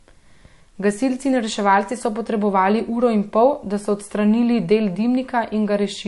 Gasilci in reševalci so potrebovali uro in pol, da so odstranili del dimnika in ga rešili.